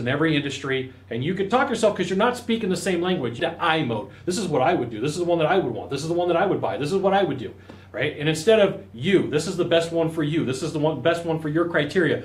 in every industry. And you can talk yourself because you're not speaking the same language. into I mode. This is what I would do. This is the one that I would want. This is the one that I would buy. This is what I would do. Right? And instead of you, this is the best one for you. This is the one best one for your criteria.